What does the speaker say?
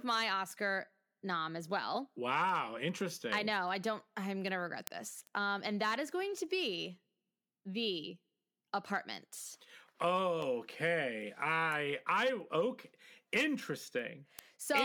my Oscar nom as well. Wow. Interesting. I know. I don't, I'm going to regret this. Um, and that is going to be the apartment. Okay. I I okay. Interesting. So